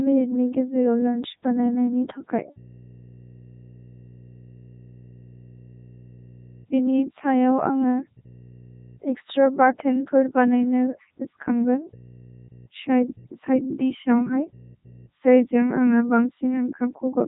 Minute निगे जेरो lunch पने ननि थकै। भेने त्सयो अन्घ एक्स्त्र बतेन् पोर् बने निल् इस्कन्गन्। त्सै दिसोन्ग् है। त्सै द्जिओन्ग् अन्घ बन्सिन् मिन्कम् कुगोब्ने